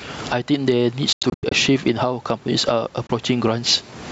I think there needs to be a shift in how companies are approaching grants